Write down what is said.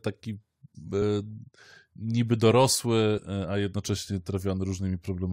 taki e, niby dorosły, e, a jednocześnie trawiony różnymi